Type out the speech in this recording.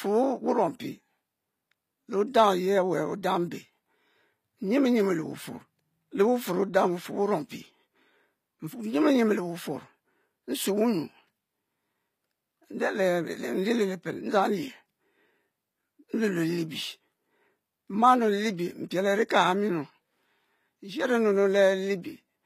wuffuor wu rong pi, ehe odang oyie a're odang mbe nyimu nyimu le wuffuor le wuffuor odang wuffuor wu-rong pi, nyimu nyimu le wuffuor nsue wunyu nde le nru ri le-lipel, ndzang nlie, nlue nlue le-libie nma nnu le libie, n'piel ankan ahani nnu nshero nnu nnu le'-libie,